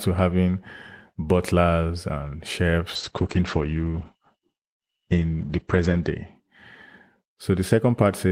to having butlers and chefs cooking for you in the present day. So the second part says